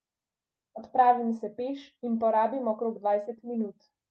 Odpravim se peš in porabim okrog dvajset minut.